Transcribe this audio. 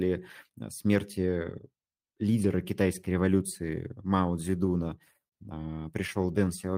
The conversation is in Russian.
а, смерти лидера китайской революции Мао Цзэдуна, а, пришел Дэн